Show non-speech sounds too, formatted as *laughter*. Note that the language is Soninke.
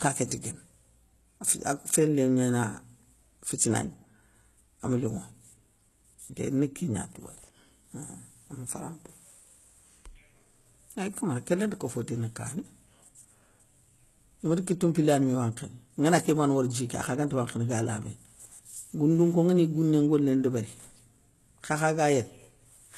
ka ké nta guémé, *hesitation* a falén gnana fitina gna aama linŋo, nké ni kégna tou einnn ama faramparo. Ayi camara kén lanta kofo déni kané, iméti kitou mpili yani mé wankhini, ngana ké bane wara dji ké, akha ganta wankhini ga labéné, goundounko nguéni i gouné ngolé ndébéri, kha kha ga yéré,